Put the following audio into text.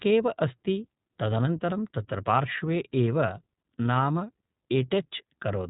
अस्ति तदनन्तरं तत्र पार्श्वे एव नाम एटेच् करोतु